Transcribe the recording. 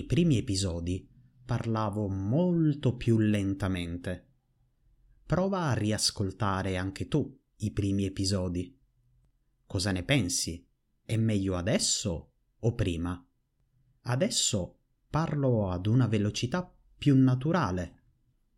primi episodi parlavo molto più lentamente. Prova a riascoltare anche tu i primi episodi. Cosa ne pensi? È meglio adesso o prima? Adesso parlo ad una velocità più naturale